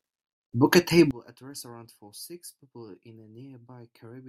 book a table at a restaurant for six people in a nearby caribbean